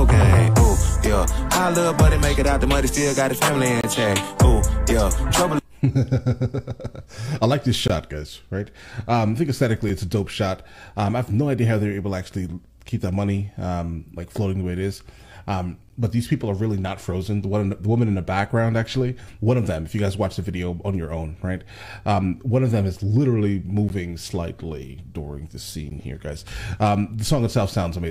Rogaine. Ooh, yeah. I little buddy make it out the money, still got his family intact. Ooh, yeah. Trouble. I like this shot, guys. Right? Um, I think aesthetically, it's a dope shot. Um, I have no idea how they are able to actually keep that money um, like floating the way it is. Um, but these people are really not frozen. The one, the woman in the background, actually, one of them. If you guys watch the video on your own, right? Um, one of them is literally moving slightly during the scene here, guys. Um, the song itself sounds